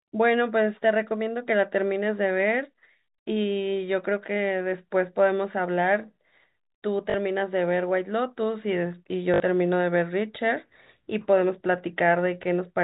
Bueno, pues te recomiendo que la termines de ver y yo creo que después podemos hablar. Tú terminas de ver White Lotus y, des- y yo termino de ver Richard y podemos platicar de qué nos